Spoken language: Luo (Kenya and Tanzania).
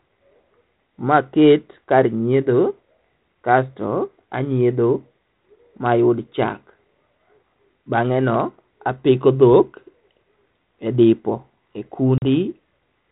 maket kar nyidho kasto anyiedho mayud chak bang'e no apiko dhok e dipo e kundi